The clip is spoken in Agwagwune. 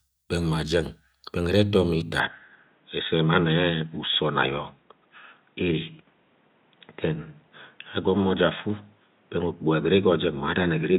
ene eto ma itat ese ma ne-e uso onne ayo ene, den agomo je afu beng okpuga egrige jeng, ma adana egrige